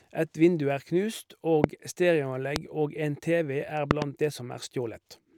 Et vindu er knust, og stereoanlegg og en tv er blant det som er stjålet.